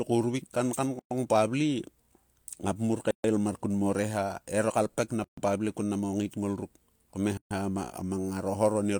lo kauruvik kankan ko ngpa vle, ngap mur kael mur kun mo reha erieka lpek npa vle kun mnam o ngaitngol ruk kmeha mang ngaro hor onieruk